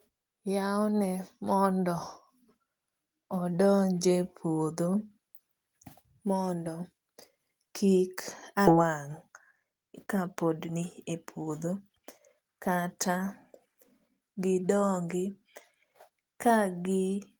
yawne mondo odonje puodho mondo kik wang kapod ni e puodho kata gidongo ka gi